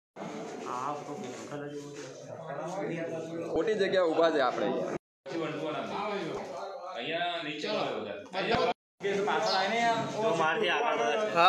ખોટી જગ્યા ઊભા છે આપણે અહીંયા નહીં ચલાવ્યો